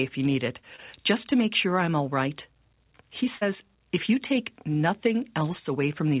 if you need it, just to make sure I'm all right? He says, If you take nothing else away from these